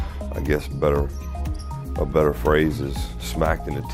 I guess, better. A better phrase is smacked in the teeth